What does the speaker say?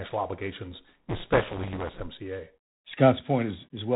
obligations, especially USMCA. Scott's point is, is well